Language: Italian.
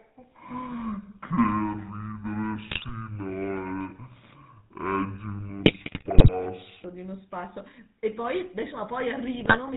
Che ridere, sì, no, è, è di uno spasso, di uno spasso. E poi, beh, insomma, poi arrivano, mi